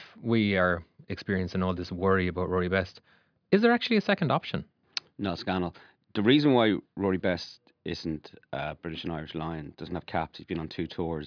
we are experiencing all this worry about Rory Best, is there actually a second option? Niall, Scannell. The reason why Rory Best isn't a British and Irish Lion, doesn't have caps, he's been on two tours,